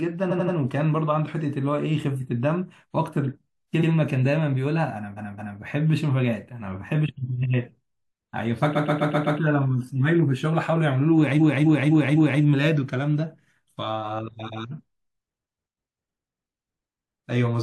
جدا وكان برضو عنده حته اللي هو ايه خفه الدم واكتر كلمه كان دايما بيقولها انا ما بحبش المفاجآت انا ما بحبش المفاجآت ايوه فاكره لما زمايله في الشغل حاولوا يعملوا له عيد ميلاد والكلام ده ف ايوه